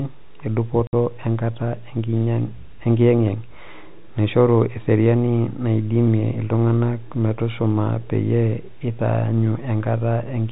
e dupoto enkata enkiyengiyeng naishoru eseriani naidimia iltunganak metushuma peyie eitaanyu enkata